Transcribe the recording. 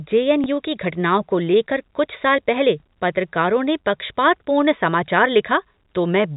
JNU. की घटनाओं को लेकर कुछ साल पहले पत्रकारों ने पक्षपातपूर्ण समाचार लिखा तो मैं